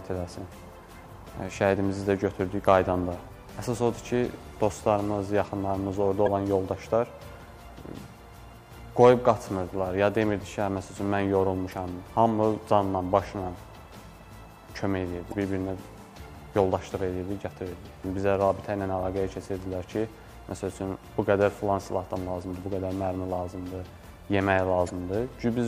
eləsin. E, şəhidimizi də götürdük qaydanda. Əsas odur ki, dostlarımız, yaxınlarımız, orada olan yoldaşlar e, qoyub qaçmırdılar. Ya demirdi ki, hə, məsəl üçün, mən yorulmuşam. Hamı canla, başla kömək edirdi. Bir-birinə yoldaşlıq edirdi, gətirirdi. Bizə rabitə ilə əlaqəyə keçirdilər ki, məsəl üçün, bu qədər filan silahdan lazımdır, bu qədər mərmi lazımdır yemək lazımdır. Biz